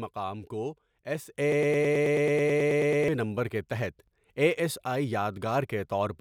مقام کو S a number کے تحت اے ایس آئی یادگار کے طور